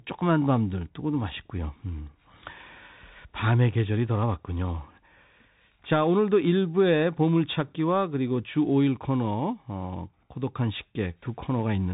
조그만 밤들. 또그도 맛있고요. 음. 밤의 계절이 돌아왔군요. 자, 오늘도 일부의 보물찾기와 그리고 주 5일 코너, 어, 고독한 식객 두 코너가